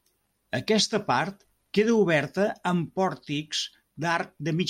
Aquesta part queda oberta amb pòrtics d'arc de mig